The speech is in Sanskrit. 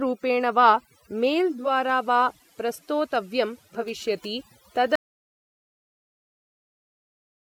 वा मेल् द्वारा वा प्रस्तोतव्यं भविष्यति, तदपि